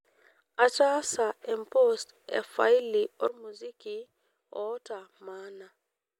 ataasa epost efaili ormuziki ootamaana